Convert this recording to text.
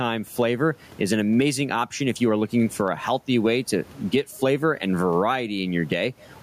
time flavor is an amazing option if you are looking for a healthy way to get flavor and variety in your day.